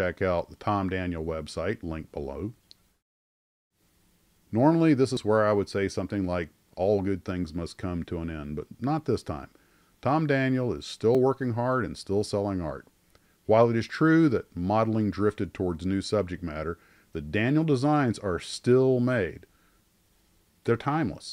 check out the Tom Daniel website, link below. Normally, this is where I would say something like, all good things must come to an end, but not this time. Tom Daniel is still working hard and still selling art. While it is true that modeling drifted towards new subject matter, the Daniel designs are still made. They're timeless.